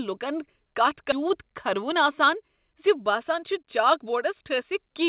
لوکن کتھ تیوٗت کھرٕوُن آسان۔ زِ باسان چھُ چاک بورڈس ٹھٲسِکھ